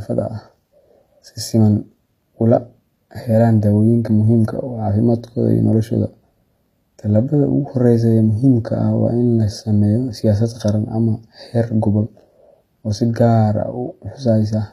naafada ahi si siman ula helaan dawooyinka muhiimka u ah caafimaadkooda iyo noloshooda. Tallaabada ugu horreysa ee muhiimka ah waa in la sameeyo siyaasad qaran ama heer gobol oo si gaar ah u xusaysa